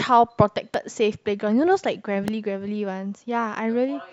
child protector safe background you know those like Gravery Gravery ones ya I really